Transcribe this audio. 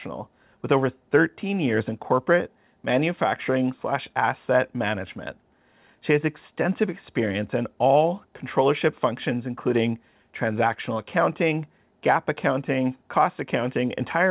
with over 13 years in corporate, manufacturing, slash asset management. She has extensive experience in all controllership functions, including transactional accounting, GAAP accounting, cost accounting, entire